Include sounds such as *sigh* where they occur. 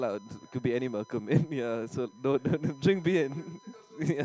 lah to be any Malcolm and ya so *laughs* no no drink beer and